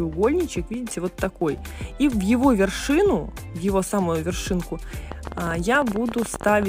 треугольничек, видите, вот такой. И в его вершину, в его самую вершинку, а, я буду ставить